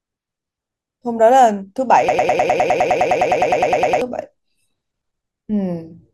Hôm đó là thứ bảy thứ bảy. Ừ.